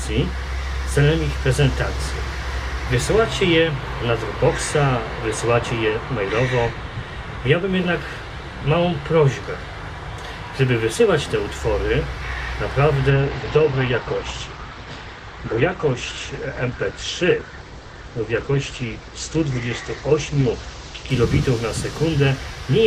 celem ich prezentacji. Wysyłacie je na Dropboxa, wysyłacie je mailowo. Miałbym jednak małą prośbę, żeby wysyłać te utwory naprawdę w dobrej jakości. Bo jakość MP3 w jakości 128 kilobitów na sekundę nie